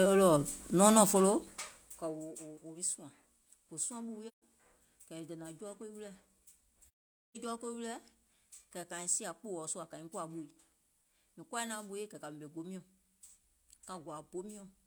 kɛ̀ wò wuŋ suȧŋ, è suɔŋ ɓù wiɔ̀, kɛ̀ è dènȧŋ jɔɔ koe wilɛ̀, jɔɔ koi wilɛ̀, kɛ̀ kȧiŋ sìȧ kpòòɔ sùȧ kȧiŋ kòȧ ɓùi, mìŋ koȧiŋ naȧŋ ɓùi kɛ̀ kȧ ɓèmè go miɔ̀ŋ, ka gòȧ bo miɔ̀ŋ,